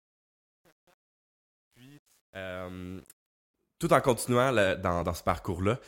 tu écoutes. Puis, euh, tout en continuant dans, ce parcours-là,